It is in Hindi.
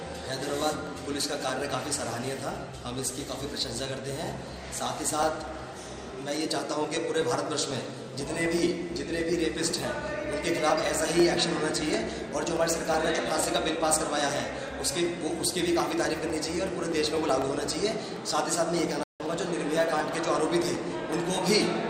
हैदराबाद पुलिस का कार्य काफ़ी सराहनीय था हम इसकी काफ़ी प्रशंसा करते हैं साथ ही साथ मैं ये चाहता हूँ कि पूरे भारतवर्ष में जितने भी जितने भी रेपिस्ट हैं के खिलाफ ऐसा ही एक्शन होना चाहिए और जो हमारी सरकार ने तो फांसी का बिल पास करवाया है उसके वो उसकी भी काफ़ी तारीफ करनी चाहिए और पूरे देश में वो लागू होना चाहिए साथ ही साथ मैं ये कहना चाहूँगा जो निर्भया कांड के जो आरोपी थे उनको भी